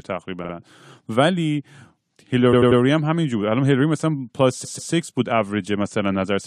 تقریبا ولی هیلاری هم همینجور بود الان هیلوری مثلا پلاس 6 بود اوریج مثلا نظرسنجی